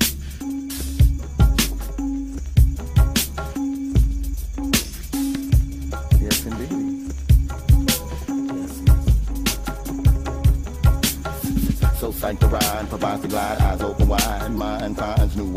Psych to ride, provides to glide, eyes open wide. Mind finds new